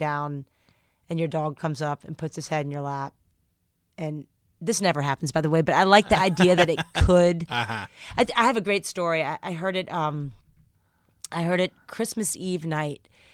down and your dog comes up and puts his head in your lap and this never happens by the way but i like the idea that it could uh-huh. I, I, have a great story I, I, heard it um i heard it christmas eve night